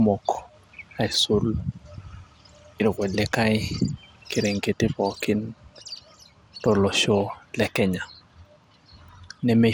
kumok. aisul irkulikae kerenketi pookin tolosho le Kenya